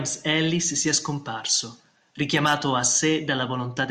Ellis sia scomparso, richiamato a sé dalla volontà del